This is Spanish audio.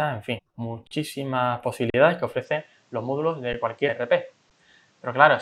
en fin, muchísimas posibilidades que ofrecen los módulos de cualquier ERP. Pero claro, existen